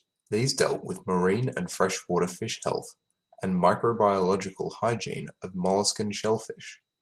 These dealt with marine and freshwater fish health, and microbiological hygiene of molluscan shellfish.